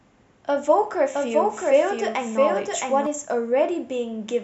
a vocal few fail to acknowledge what is already being